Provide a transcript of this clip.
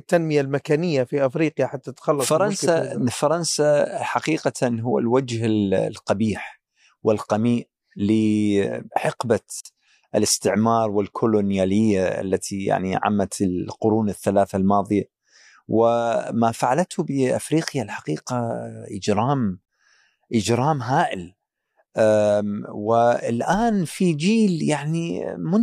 للتنميه المكانيه في افريقيا حتى تتخلص فرنسا فرنسا حقيقه هو الوجه القبيح والقميء لحقبه الاستعمار والكولونياليه التي يعني عمت القرون الثلاثه الماضيه وما فعلته بافريقيا الحقيقه اجرام اجرام هائل والان في جيل يعني